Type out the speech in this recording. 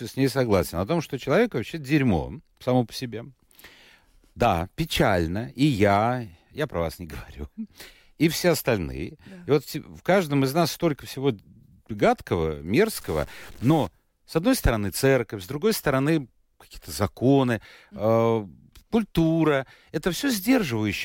с ней согласен, о том, что человек вообще дерьмо само по себе. Да, печально, и я, я про вас не говорю, и все остальные. Да. И вот в каждом из нас столько всего гадкого, мерзкого, но с одной стороны церковь, с другой стороны какие-то законы, э, культура, это все сдерживающие